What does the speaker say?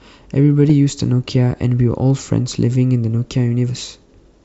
everybody used A Nokia and we were all friends living in the Nokia universe